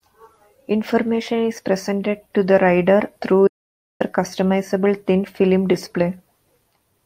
Information is presented to the rider through user-customizable thin-film display.